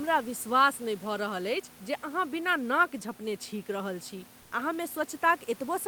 हमरा विश्वास नहि भऽ रहल अछि जे अहाँ बिना नाक झँपने छींकि रहल छी। अहाँमे स्वच्छताक एतबो